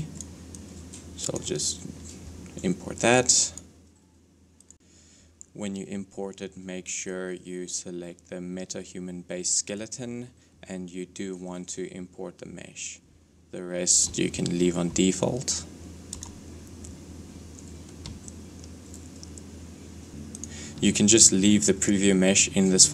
so I'll just import that when you import it, make sure you select the MetaHuman base skeleton and you do want to import the mesh. The rest you can leave on default. You can just leave the preview mesh in this